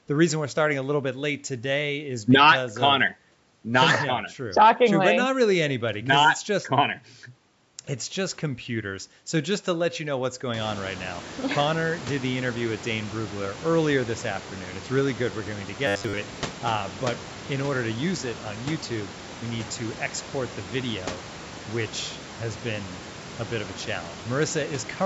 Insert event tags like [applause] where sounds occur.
the reason we're starting a little bit late today is because not Connor. Of, not [laughs] Connor. True. Shockingly. True, but not really anybody. Not it's just Connor. It's just computers. So just to let you know what's going on right now, [laughs] Connor did the interview with Dane Brugler earlier this afternoon. It's really good. We're going to get to it. Uh, but in order to use it on YouTube, we need to export the video, which has been a bit of a challenge. Marissa is